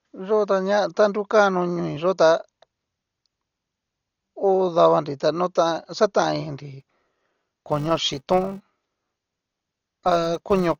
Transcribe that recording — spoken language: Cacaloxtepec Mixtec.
Yo ta ña ta nrukano noi yó tá, ho danri ta nota xatan ininri, koño yitón a koño